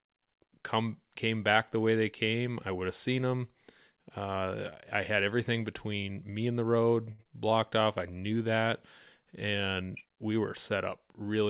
come came back the way they came, I would have seen them. Uh, I had everything between me and the road blocked off. I knew that. And we were set up really